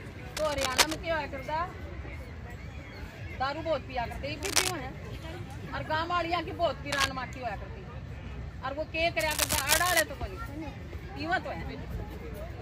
तो हरियाणा में क्या करता दारू बहुत पिया करते भी है और गांव वालिया की बहुत पीरान माटी होया करती और वो केक रहा करता अड़ाड़े तो कोनी पीवा तो है